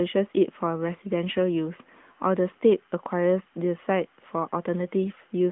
IT for residential use or the state acquires the site for alternative use